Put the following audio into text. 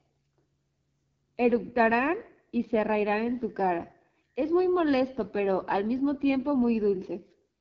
eructarán y se reirán en tu cara. Es muy molesto, pero al mismo tiempo muy dulce.